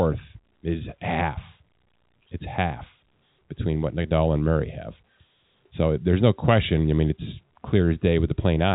fourth is half. It's half between what Nadal and Murray have. So there's no question. I mean, it's clear as day with the plain